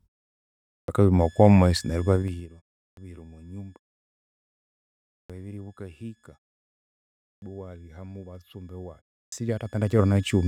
bakabyumaya okwamwisi ibyalibwa ibinumire, neru bakabyumaya okwamwisi neryo ibabihira ibahika omwanyumba. Obuthuku obweribirya bukahika neru ibwa iwaya bihamu iwatsumba iwalya, isibyathatsanda nekyiro nakyighuma